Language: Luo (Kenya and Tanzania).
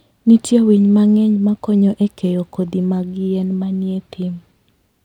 Nitie winy mang'eny makonyo e keyo kodhi mag yien manie thim.